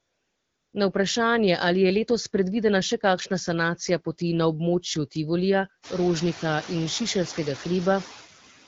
Na vprašanje, ali je letos predvidena še kakšna sanacija poti na območju Tivolija, Rožnika in Šišenskega hriba,